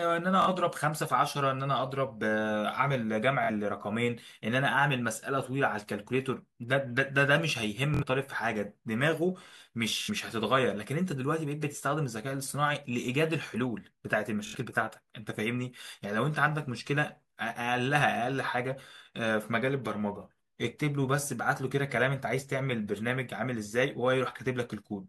آه، ان انا اضرب خمسة في عشرة ان انا اضرب آه، اعمل جمع الرقمين ان انا اعمل مساله طويله على الكالكوليتور ده ده ده, ده مش هيهم الطالب في حاجه دماغه مش مش هتتغير لكن انت دلوقتي بقيت بتستخدم الذكاء الاصطناعي لايجاد الحلول بتاعه المشاكل بتاعتك انت فاهمني يعني لو انت عندك مشكله أ- اقلها اقل حاجه آه، في مجال البرمجه اكتب له بس ابعت له كده كلام انت عايز تعمل برنامج عامل ازاي وهو يروح كاتب لك الكود